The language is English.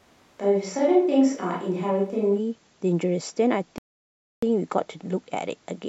but if certain things are inherently dangerous then I think we got to look at IT again